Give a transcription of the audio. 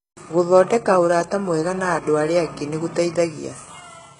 Gũthondeka ũrata mwega na andũ arĩa angĩ nĩ gũteithagia